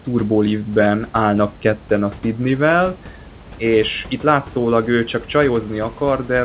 turboliftben állnak ketten a Sydneyvel, és itt látszólag ő csak csajozni akar, de